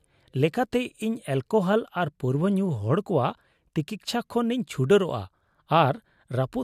ᱞᱮᱠᱟᱛᱮ, ᱤᱧ ᱮᱹᱞᱠᱳᱦᱚᱞ ᱟᱨ ᱯᱟᱹᱣᱨᱟᱹ ᱧᱩ ᱦᱚᱲ ᱠᱚᱣᱟᱜ ᱛᱤᱠᱤᱪᱪᱷᱟ ᱠᱷᱚᱱ ᱤᱧ ᱪᱷᱩᱰᱟᱹᱨᱚᱜ ᱟᱨ ᱨᱟᱹᱯᱩᱫ